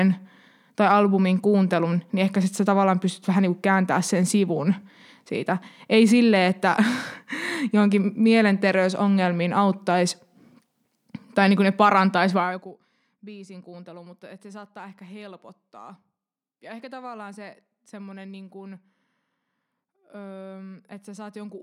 tai albumin kuuntelun, niin ehkä sitten sä tavallaan pystyt vähän niinku kääntää sen sivun siitä. Ei sille, että johonkin mielenterveysongelmiin auttaisi tai niinku ne parantaisi vaan joku biisin kuuntelu, mutta että se saattaa ehkä helpottaa ja ehkä tavallaan se semmoinen niin kuin, että sä saat jonkun